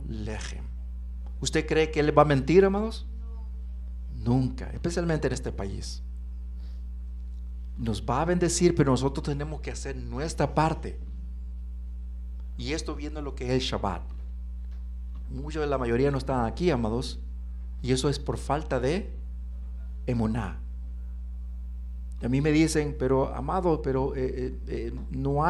lejem. ¿Usted cree que él va a mentir, amados? Nunca, especialmente en este país. Nos va a bendecir, pero nosotros tenemos que hacer nuestra parte. Y esto viendo lo que es el Shabbat. Muchos de la mayoría no están aquí, amados. Y eso es por falta de emuná. A mí me dicen, pero amado, pero eh, eh, eh, no